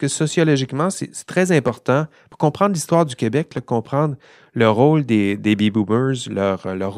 que sociologiquement, c'est très important pour comprendre l'histoire du Québec, le comprendre le rôle des, des baby boomers, leur, leur